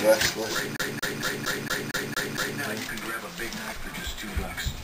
restless. Right now you can grab a Big knife for just two bucks.